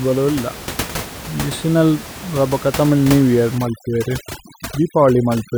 In many places. In സിന്ഹല, there is Tamil new year, Deepavali,